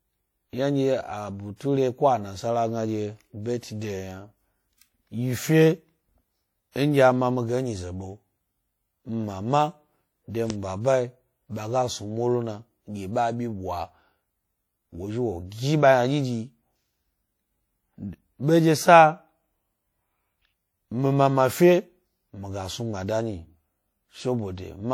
yna abature kko anaɓala gna ɗye birth day yna. Yi fe nɗye a ma mi ge ennyize ɓe, nmama de nbaba yi ɓa ga snu nurna ɗye ɓa ɗye sa mi manaa fe miga snu gbinada nyi, soɓode ma